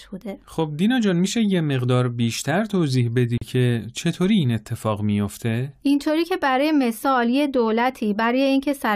مشهوده خب دینا جان میشه یه مقدار بیشتر توضیح بدی که چطوری این اتفاق میفته اینطوری که برای مثال یه دولتی برای اینکه سر